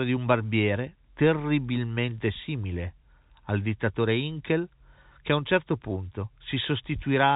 di un barbiere terribilmente simile al dittatore Inkel che a un certo punto si sostituirà